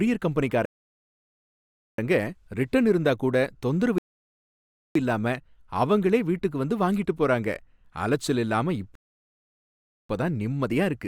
Courier கம்பெனிகாரங்க return இருந்தா கூட தொந்தரவு இல்லாம அவங்களே வீட்டுக்கு வந்து வாங்கிட்டுப் போறாங்க. அலைச்சல் இல்லாம இப்பதான் நிம்மதியா இருக்கு.